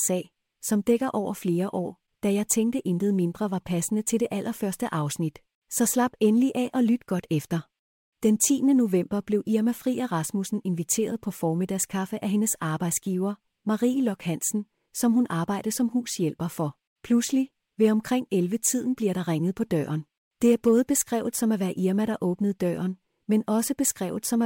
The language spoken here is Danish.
sag, som dækker over flere år, da jeg tænkte intet mindre var passende til det allerførste afsnit. Så slap endelig af og lyt godt efter. Den 10. november blev Irma Fri Rasmussen inviteret på formiddagskaffe af hendes arbejdsgiver, Marie Lok Hansen, som hun arbejdede som hushjælper for. Pludselig, ved omkring 11-tiden bliver der ringet på døren. Det er både beskrevet som at være Irma, der åbnede døren, men også beskrevet som at